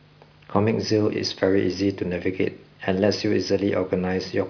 comic Zeal is very easy to navigate and lets you easily organise your